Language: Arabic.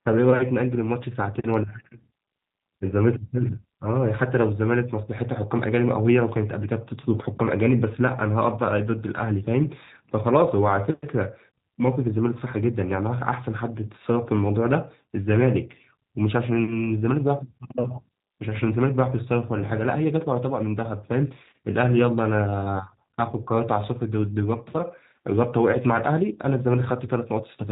طب ايه رايك ناجل الماتش ساعتين ولا من زمان كده اه يعني حتى لو الزمالك مصلحتها حكام اجانب او هي لو كانت قبل كده بتطلب حكام اجانب بس لا انا هقف بقى ضد الاهلي فاهم فخلاص هو على فكره موقف الزمالك صح جدا يعني احسن حد تصرف في الموضوع ده الزمالك ومش عشان الزمالك بيعرف يتصرف مش عشان الزمالك بيعرف يتصرف ولا حاجه لا هي جات له على طبق من ذهب فاهم الاهلي يلا انا هاخد قرارات عاصفة ضد الرابطة الرابطة وقعت مع الأهلي أنا الزمالك خدت ثلاث نقط استفدت